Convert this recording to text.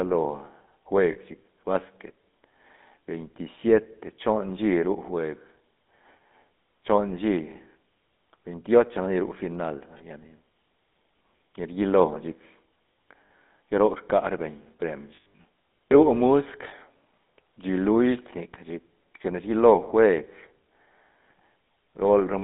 rsalo jueg chic basquet veinti siete choon shí ru jueg choon shí veinti ocho nac ni ru final vay lla ni rilo chic lla roc rca ra beñ preim ru musc shí luit nic chic chine rilo jueg rol ra